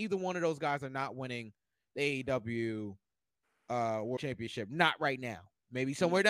either one of those guys are not winning the AEW uh, World Championship. Not right now. Maybe mm-hmm. somewhere down